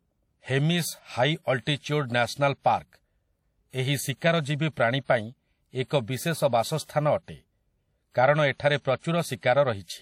'Hemis high altitude national park' ଏହି ଶିକାରଜୀବୀ ପ୍ରାଣୀ ପାଇଁ ଏକ ବିଶେଷ ବାସସ୍ଥାନ ଅଟେ କାରଣ ଏଠାରେ ପ୍ରଚୁର ଶିକାର ରହିଛି ।